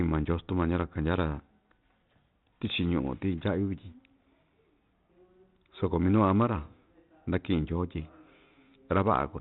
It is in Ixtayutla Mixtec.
maa ndyoo stumañio‑ra kandya‑ra tichi ñu'un ti ndya'yu vityin soko minu ama‑ra naki'in ndyoo tyi ra‑va'a kuu‑ra